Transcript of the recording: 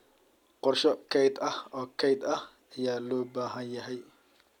Qorshe kayd ah oo kayd ah ayaa loo baahan yahay.